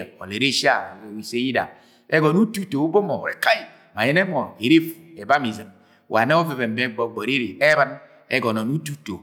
yẹ bẹng ere eshia ẹwa isse yida. Ẹgọnọ ututo ubo mọ, kai ma ayẹnẹ mọ ẹrẹ ẹba mọ izɨm. Wa nẹ ọvẹvẹn bẹ gwud ere. Ẹbɨn ẹgọnọ ni ututo,